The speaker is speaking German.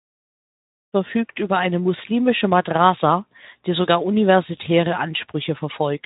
Taizz verfügt über eine muslimische Madrasa, die sogar universitäre Ansprüche verfolgt.